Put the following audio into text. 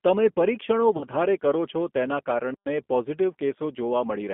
તમે પરીક્ષણો વધારે કરો છો તેના કારણે પોઝિટિવ કેસો જોવા મળી